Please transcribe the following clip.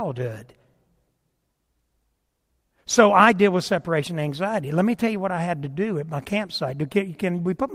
childhood. So I deal with separation anxiety. Let me tell you what I had to do at my campsite. can, can we put